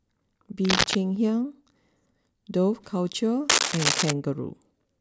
Bee Cheng Hiang Dough culture and Kangaroo